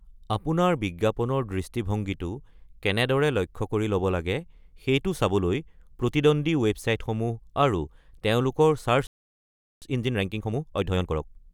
আপোনাৰ বিজ্ঞাপনৰ দৃষ্টিভংগীটো কেনেদৰে লক্ষ্য কৰি ল'ব লাগে সেইটো চাবলৈ প্ৰতিদ্বন্দ্বী ৱেবছাইটসমূহ আৰু তেওঁলোকৰ চাৰ্চ ইঞ্জিন ৰেংকিং সমূহ অধ্যয়ন কৰক।